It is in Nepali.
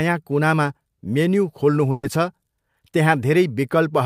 बायाँ कुनामा मेन्यु खोल्नुहुनेछ, त्यहाँ धेरै विकल्पहरू